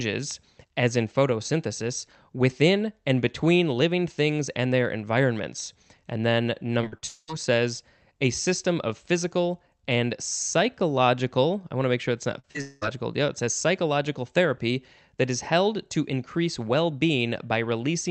as in photosynthesis, within and between living things and their environments. And then number two says, a system of physical and psychological, I want to make sure it's not physiological, yeah, it says psychological therapy that is held to increase well being by releasing